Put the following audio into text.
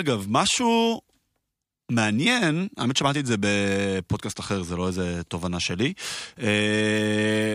אגב, משהו מעניין, האמת שמעתי את זה בפודקאסט אחר, זה לא איזה תובנה שלי. אה...